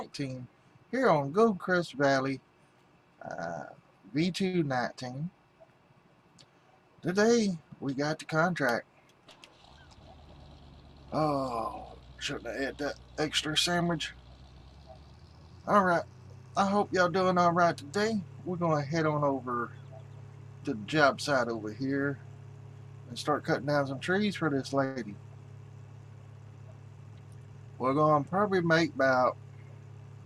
19 here on Goldcrest Valley uh, V2 19. Today, we got the contract. Oh, Shouldn't have had that extra sandwich. Alright, I hope y'all doing alright today. We're going to head on over to the job site over here and start cutting down some trees for this lady. We're going to probably make about,